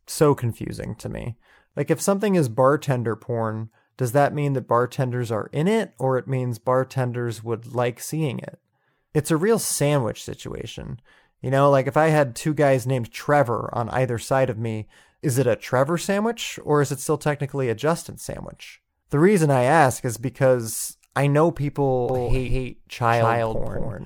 so confusing to me. Like, if something is bartender porn, does that mean that bartenders are in it, or it means bartenders would like seeing it? It's a real sandwich situation. You know, like if I had two guys named Trevor on either side of me, is it a Trevor sandwich, or is it still technically a Justin sandwich? The reason I ask is because I know people hate child porn